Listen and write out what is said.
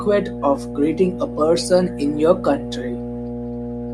of greeting a person in your country?